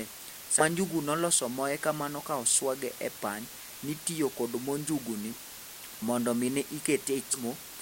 Sama njugu noloso moye kamano ka oseswage e pany, nitiyo kod mo njuguni mondo omi ni ikete e chiemo,